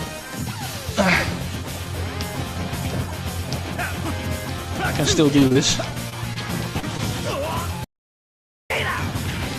I can still do this.